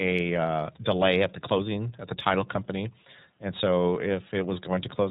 a uh, delay at the closing at the title company. And so if it was going to close